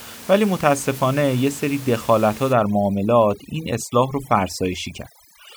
ولی متاسفانه یه سری دخالت ها در معاملات این اصلاح رو فرسایشی کرد